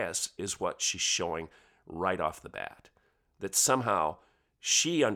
is what she's showing right off the bat that somehow she